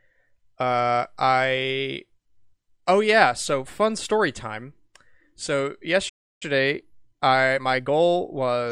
Uh, I. Oh yeah, so fun story time. So yesterday, I my goal was